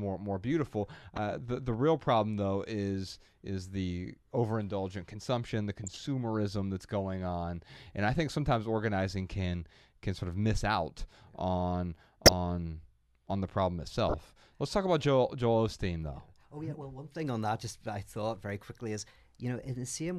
more more beautiful. Uh, the the real problem though is is the overindulgent consumption, the consumerism that's going on, and I think sometimes organizing can can sort of miss out on on on the problem itself. Let's talk about Joel Joel Osteen though. Oh yeah, well one thing on that just I thought very quickly is you know, in the same